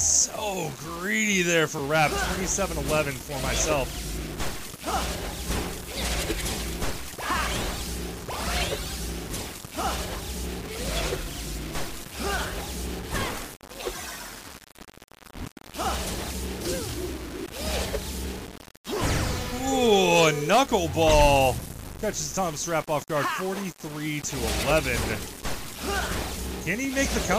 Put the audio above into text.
Oh, greedy there for Rap. 27-11 for myself. Ooh, knuckleball. Catches Thomas Rap off guard 43 to 11. Can he make the